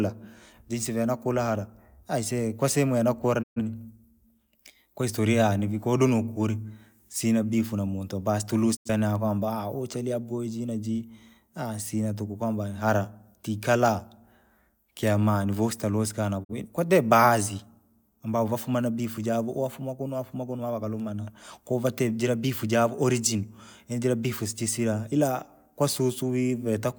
Jinsi venakula hara, aise kwa sehemu ye nakunao nini. Kwa historia yani kodono kori, sina bifuu na muntu basi tulusika na kwamba huyu aboe ji najii. sina tatu kwamba hara tikala, kiamaini vosii talisukaa navoo kwati baadhi, ambavyo vafumaa na bifu javyo koafumaa afuma kuno ava- akalumana. Kovati jira bifu javyo yaani jirabifu stisila, ila kwasusu viveta